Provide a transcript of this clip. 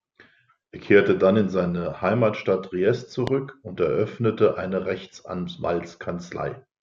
Er kehrte dann in seine Heimatstadt Triest zurück und eröffnete eine Rechtsanwaltskanzlei.